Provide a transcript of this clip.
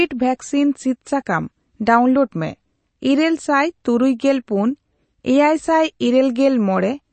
vaccine ᱥᱤᱫ ᱥᱟᱠᱟᱢ download ᱢᱮ ᱤᱨᱟᱹᱞ ᱥᱟᱭ ᱛᱩᱨᱩᱭ ᱜᱮᱞ ᱯᱩᱱ ,ᱮᱭᱟᱭᱥᱟᱭ ᱤᱨᱟᱹᱞ ᱜᱮᱞ ᱢᱚᱲᱮ,